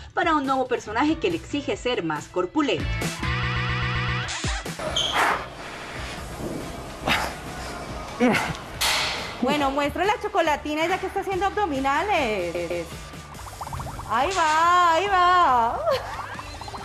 para un nuevo personaje que le exige ser más corpulento. Bueno, muestra la chocolatina ya que está haciendo abdominales. Ahí va, ahí va.